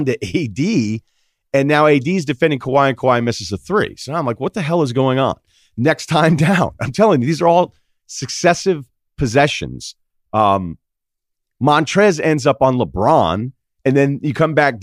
AD. And now AD's defending Kawhi and Kawhi misses a three. So I'm like, what the hell is going on? Next time down. I'm telling you, these are all successive possessions. Um, Montrez ends up on LeBron. And then you come back